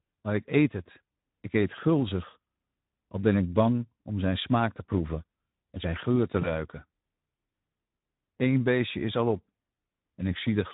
Maar ik eet het. Ik eet gulzig, al ben ik bang om zijn smaak te proeven en zijn geur te ruiken. Eén beestje is al op, en ik zie de